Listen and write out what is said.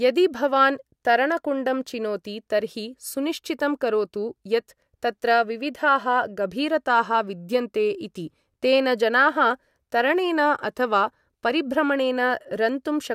यदि भवान् तरणकुण्डं चिनोति तर्हि सुनिश्चितं करोतु यत् तत्र विविधाः गभीरताः विद्यन्ते इति, तेन जनाः तरणेन अथ वा परिभ्रमणेन रन्तुं